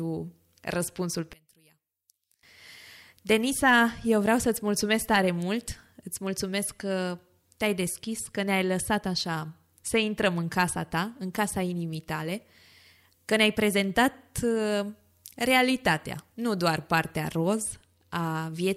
tu răspunsul pentru ea. Denisa, eu vreau să-ți mulțumesc tare mult, îți mulțumesc că te-ai deschis, că ne-ai lăsat așa să intrăm în casa ta, în casa inimii tale, că ne-ai prezentat uh, realitatea, nu doar partea roz a vieții